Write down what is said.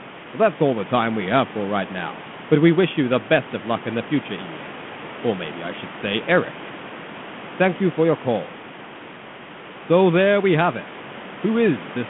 Well, that's all the time we have for right now, but we wish you the best of luck in the future, Ian. Or maybe I should say Eric. Thank you for your call. So there we have it. Who is this